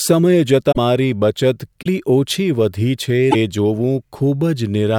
સમય જતાં મારી બચત કેટલી ઓછી વધી છે તે જોવું ખૂબ જ